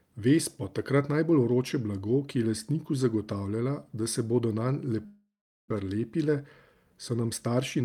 Vespo, takrat najbolj vroče blago, ki je lastniku zagotavljala, da se bodo nanj lepile, so nam starši